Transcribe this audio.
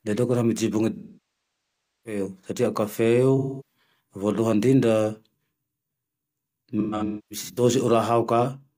aleoko mijibogne satria kafe eo voalohan'indrindra ma- misy dozie raha ao ka